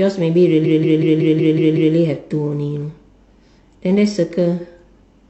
yours maybe really have two only lor then let's circle